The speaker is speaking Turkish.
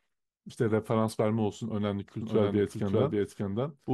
işte referans verme olsun önemli kültürel bir etkenden.